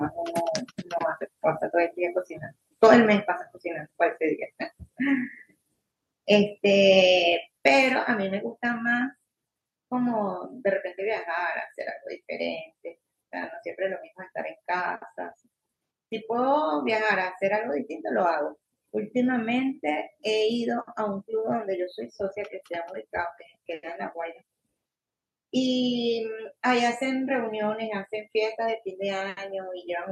más uno, uno hace, pasa todo el día cocinando. Todo el mes pasa cocinando, cualquier día. Este, pero a mí me gusta más como de repente viajar, hacer algo diferente. O sea, no siempre es lo mismo estar en casa. Si puedo viajar a hacer algo distinto, lo hago. Últimamente he ido a un club donde yo soy socia que se llama Unicamp, que queda en La Guaira. Y mm, ahí hacen reuniones, hacen fiestas de fin de año y llevan